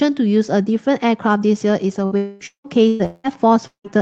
to use a different aircraft this year is a way showcase the air force fighter